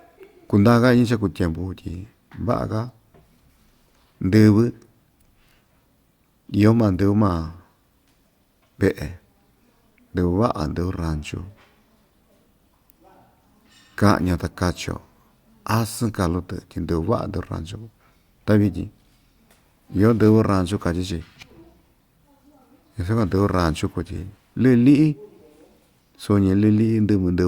kundaa‑ka iñi cha‑kuu tyempu tyi va'a‑ka ndɨvɨ iyo maa ndɨvɨ maa ve'e ndɨvɨ va'a ndɨvɨ ranchu ka'ñi‑yo ta kachio asɨɨn kalu‑tɨ tyi ndɨvɨ va'a ndɨvɨ ranchu kuu ta vityin iyo ndɨvɨ ranchu katyi‑chi ñasu‑ka ndɨvɨ ranchu kuu tyi lɨ'yɨ li'i suu‑ñi lɨ'yɨ li'i ndɨvɨ ndɨvɨ